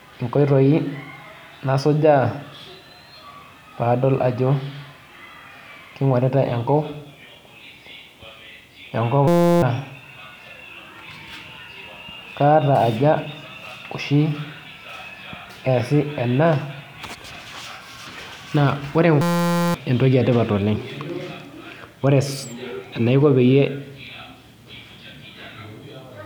inkoitoi nasujaa padol ajo kingoritae enkop aai na kaata aja oshi easibena na ore enkop entoki etipat oleng ore enaiko